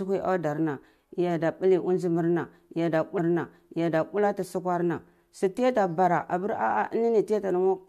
audar na ya da mbwali unzun na yada mbwalati sukwar na su ti ya ta mbwara var apar ah ah ini yadi ta ya mwar